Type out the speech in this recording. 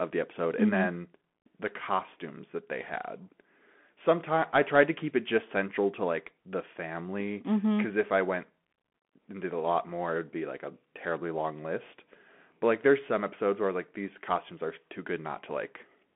of the episode, and mm-hmm. then the costumes that they had. Sometimes I tried to keep it just central to like the family because mm-hmm. if I went and did a lot more, it would be like a terribly long list. But like, there's some episodes where I was like, these costumes are too good not to like.